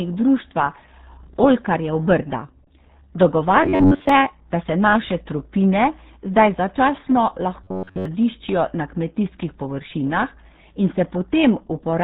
Društva oljkarjev Brda: 'Dogovarjamo se, da se naše tropine zdaj začasno lahko skladiščijo na kmetijskih površinah in se potem